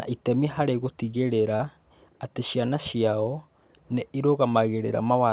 itemi harĩ gũtigĩrĩra atĩ ciana ciao nĩ irũmagĩrĩra mawatho